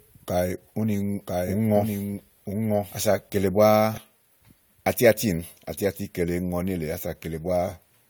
kayi úni ùú ŋɔ ása kele búá atíátí nùú atíatí kele èé ŋɔ nélèe ása kele bua